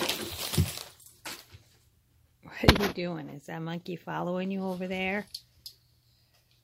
What are you doing? Is that monkey following you over there?